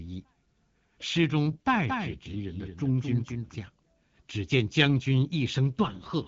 一。诗中代指敌人的中军主将。只见将军一声断喝，